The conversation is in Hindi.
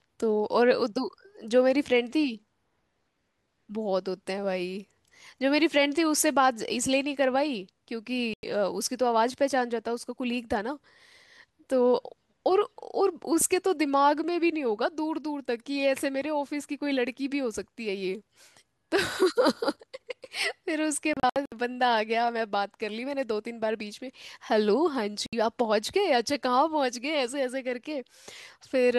तो और उ- दू- जो मेरी फ्रेंड थी बहुत होते हैं भाई जो मेरी फ्रेंड थी उससे बात इसलिए नहीं करवाई क्योंकि अ, उसकी तो आवाज़ पहचान जाता उसका कुलीग था ना तो और और उसके तो दिमाग में भी नहीं होगा दूर दूर तक कि ऐसे मेरे ऑफिस की कोई लड़की भी हो सकती है ये तो फिर उसके बाद बंदा आ गया मैं बात कर ली मैंने दो तीन बार बीच में हेलो हाँ जी आप पहुंच गए अच्छा कहाँ पहुंच गए ऐसे ऐसे करके फिर